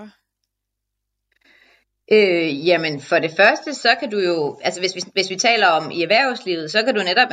Øh, jamen for det første, så kan du jo, altså hvis vi, hvis vi taler om i erhvervslivet, så kan du netop